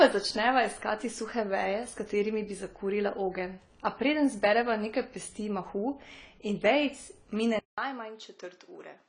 začneva iskati suhe veje, s katerimi bi zakurila ogenj, a preden zbereva nekaj pesti mahu in vejic, mine najmanj četrt ure.